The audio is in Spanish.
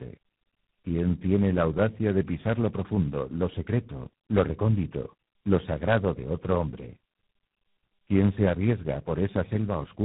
hombre? ¿Quién tiene la audacia de pisar lo profundo, lo secreto, lo recóndito, lo sagrado de otro hombre? ¿Quién se arriesga por esa selva